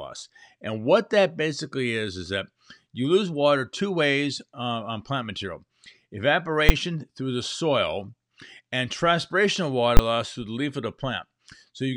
loss. And what that basically is is that you lose water two ways uh, on plant material evaporation through the soil and transpiration of water loss through the leaf of the plant. So you've